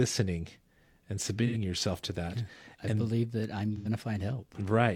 listening and submitting yourself to that. I and, believe that I'm going to find help. Right.